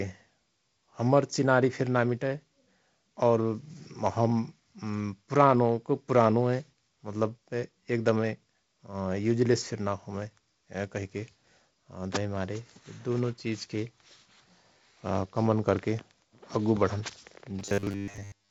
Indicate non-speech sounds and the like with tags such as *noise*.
हमर चिनारी फिर ना मिटय और हम *hesitation* पुरानो को पुरानुअय मतलवकि एक दमय युजलेस फिर ना होमय *hesitation* कहिके जहेमारे दोनो चिझके *hesitation* कमन कर्के अग्गु बढन जरुरीहय ।